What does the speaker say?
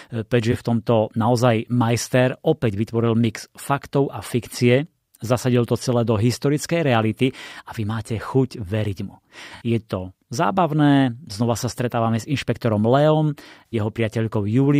Peč v tomto naozaj majster, opäť vytvoril mix faktov a fikcie, zasadil to celé do historickej reality a vy máte chuť veriť mu. Je to zábavné, znova sa stretávame s inšpektorom Leom, jeho priateľkou Júliou